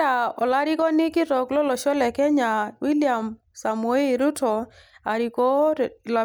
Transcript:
olarikoni kitok lolosho le kenya William samoei ruto arikoo